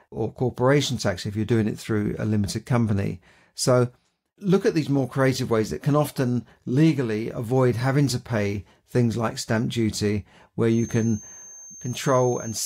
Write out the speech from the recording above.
or corporation tax if you're doing it through a limited company. So look at these more creative ways that can often legally avoid having to pay things like stamp duty, where you can control and